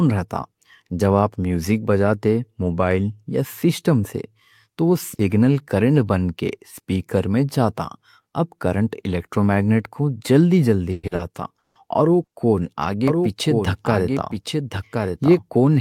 رہتا۔ جب آپ میوزک بجاتے موبائل یا سسٹم سے تو وہ سگنل کرنٹ بن کے سپیکر میں جاتا۔ اب کرنٹ الیکٹرو میگنیٹ کو جلدی جلدی ہلاتا اور وہ کون آگے پیچھے دھکا دیتا۔ یہ کون ہلتا،